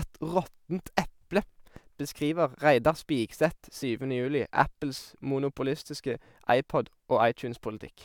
"Et råttent eple" beskriver Reidar Spigseth 7. juli Apples monopolistiske iPod- og iTunes-politikk.